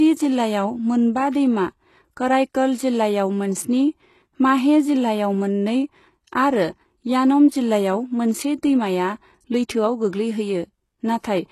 जिल्लायाव मोनबा दैमा, कराईकल जिल्लायाव मोन स्नि, माहे जिल्लायाव मोननै आरो यानम जिल्लायाव मोनसे दैमाया लैथोयाव गैग्लैहैयो, नाथाय